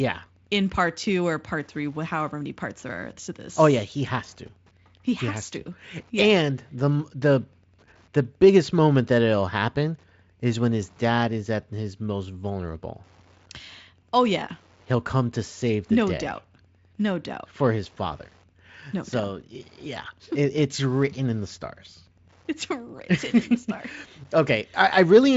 yeah in part two or part three, however many parts there are to this. Oh yeah, he has to. He, he has, has, to. to. Yeah. And the the the biggest moment that it'll happen is when his dad is at his most vulnerable. Oh yeah. He'll come to save the no day. doubt, no doubt for his father. No. So doubt. yeah, it, it's written in the stars. It's written in the stars. okay, I, I really